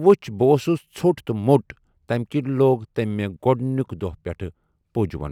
وُچھ بہٕ اوسُس ژھوٚٹ تہٕ موٚٹ، تَمہِ کِنۍ لوگ تٔمۍ مہ گۄڈنٕک دۄہ پٮ۪ٹھ 'پُج'